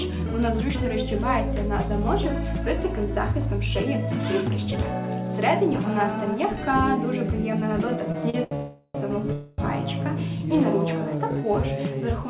Воно зручно розчіпається на замочок з ось таким захистом шиї і Всередині у нас там м'яка, дуже приємна на дотик є самопаєчка і на ручках також. За